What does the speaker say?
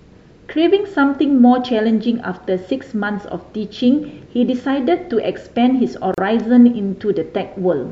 craving something more challenging after six months of teaching he decided to expand his horizon into the tech world